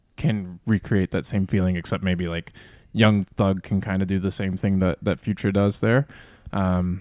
can recreate that same feeling except maybe like Young Thug can kind of do the same thing that that Future does there. Um,